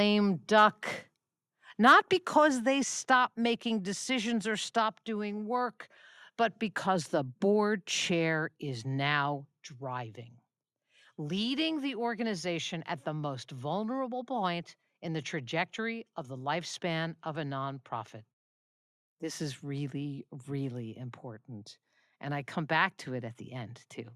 lame duck, not because they stop making decisions or stop doing work, but because the board chair is now driving, leading the organization at the most vulnerable point in the trajectory of the lifespan of a nonprofit. This is really, really important. And I come back to it at the end, too.